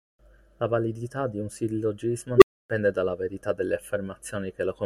La validità di un sillogismo dipende dalla verità delle affermazioni che lo